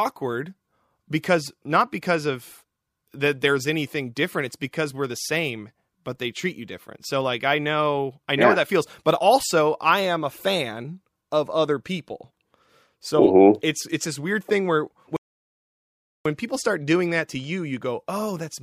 awkward because not because of that there's anything different it's because we're the same but they treat you different so like i know i know yeah. that feels but also i am a fan of other people so mm-hmm. it's it's this weird thing where when people start doing that to you you go oh that's